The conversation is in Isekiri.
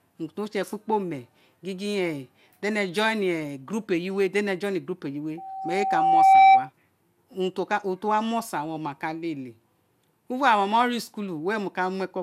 urun to o se ekpikpome gingin si ene jom group eqi wé di ene join group eyi éè kamu o san wa urun ti owa mu osa wa owun mo wa ka lel even ama mo ré school were mo ko mu eko